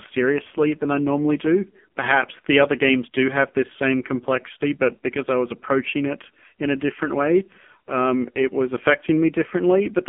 seriously than I normally do. Perhaps the other games do have this same complexity, but because I was approaching it in a different way, um, it was affecting me differently. But